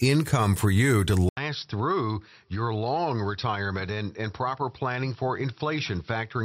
income for you to last through your long retirement and, and proper planning for inflation, factoring